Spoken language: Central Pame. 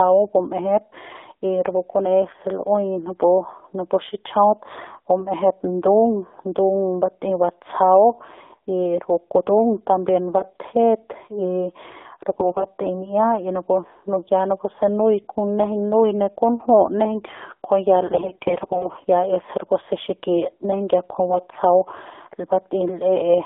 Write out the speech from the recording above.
bum'ejep y rapu kune se lu'uey napu napu xich'ajaut bumejep ndung ndung bat'ey batsajau y rapu kutung también batjet y rapu bat'ey mi'ia ya napuse nuy nejeiñ nuy ne kunju nejeiñ kujuy ya l'eje que rapu ya es rapu se xikit nejeiñ ya kujuy batsajau bat'ey l'e